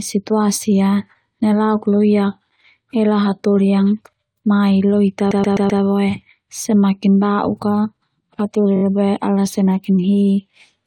situasi ya nolauk loiak ela hatoli yang mai lo ita boe semaki Bauk a hatoli la boe ala semakin hi